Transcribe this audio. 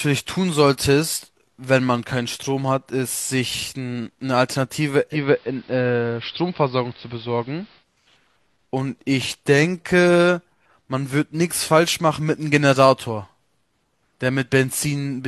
natürlich tun sollte, ist, wenn man keinen Strom hat, ist, sich n- eine alternative en- äh, Stromversorgung zu besorgen. Und ich denke, man wird nichts falsch machen mit einem Generator, der mit Benzin